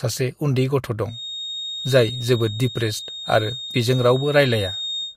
सासे उन्दै गथ' दं, जाय जोबोद डिप्रेस्ड आरो बिजों रावबो रायलाया।